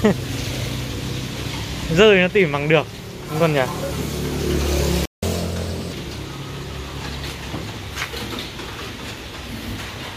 rơi nó tìm bằng được không cần nhỉ